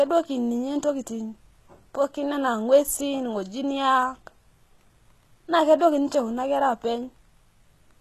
kedoki nguesi pookin anaa irngojiniak nakedoli nche kunabkera openy